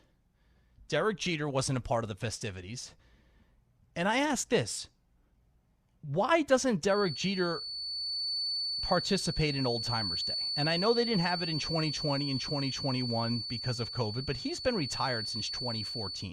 Derek Jeter wasn't a part of the festivities. And I ask this why doesn't Derek Jeter participate in Old Timers Day? And I know they didn't have it in 2020 and 2021 because of COVID, but he's been retired since 2014.